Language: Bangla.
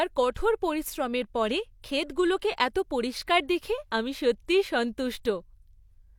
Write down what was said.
কঠোর পরিশ্রমের পরে ক্ষেতগুলোকে এত পরিষ্কার দেখে আমি সত্যিই সন্তুষ্ট।